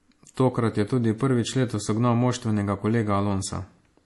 Tokrat je tudi prvič letos ugnal moštvenega kolega Alonsa.